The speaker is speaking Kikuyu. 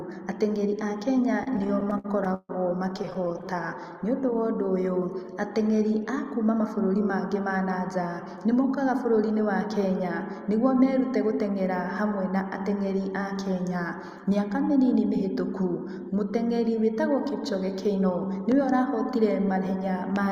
atengeri a Kenya nĩo makoragũo makĩhota, nĩũndũ wa ũndũ ũyũ, atengeri a kuma mabũrũri mangĩ ma na nja, nĩmokaga bũrũri-inĩ wa Kenya, nĩguo merute gũtengera hamwe na atengeri a Kenya. Miaka mĩnini mĩhĩtũku, mũtengeri wĩtagũo Kipchoge Keino, niwe ũrahotire mahenya ma